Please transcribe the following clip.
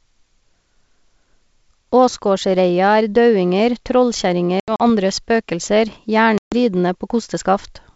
Åsgårdsreia er daudinger, trollkjerringer, og andre spøkelser , gjerne ridende på kosteskaft.